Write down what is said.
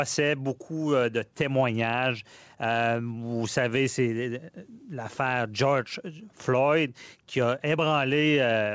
procès, beaucoup euh, de témoignages. Euh, vous savez, c'est l'affaire George Floyd qui a ébranlé euh,